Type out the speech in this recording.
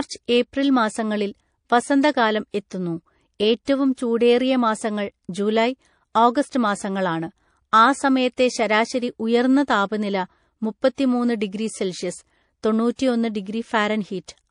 March April മാസങ്ങളിൽ വസന്തകാലം എത്തുന്നു, ഏറ്റവും ചൂടേറിയ മാസങ്ങൾ ജൂലൈ, ഓഗസ്റ്റ് മാസങ്ങളാണ്, ആ സമയത്തെ ശരാശരി ഉയർന്ന താപനില മുപ്പത്തിമൂന്ന് ഡിഗ്രി സെൽഷ്യസ് (തൊണ്ണൂറ്റിയൊന്ന് ഡിഗ്രി ഫാരെൻ ഹീറ്റ്)